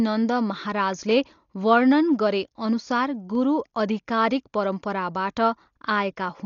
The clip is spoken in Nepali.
महाराजले वर्णन गरेअनुसार गुरु अधिकारिक परम्पराबाट आएका